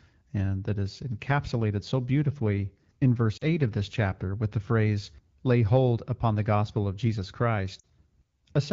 and that is encapsulated so beautifully in verse 8 of this chapter with the phrase, lay hold upon the gospel of Jesus Christ, a